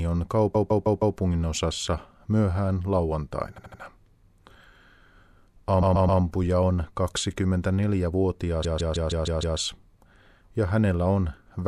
kaupunginosassa myöhään lauantaina. Ampuja on 24-vuotias ja hänellä on